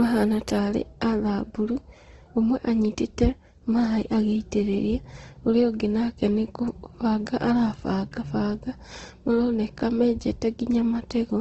mahana tarĩ athamburu, ũmwe anyitĩte maĩ agĩitĩrĩria, ũrĩa ũngĩ nake nĩ gũbanga arabangabanga, maroneka menjete nginya mategũ,